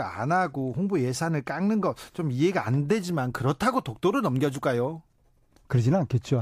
안 하고 홍보 예산을 깎는 거 좀 이해가 안 되지만 그렇다고 독도를 넘겨줄까요? 그러지는 않겠죠.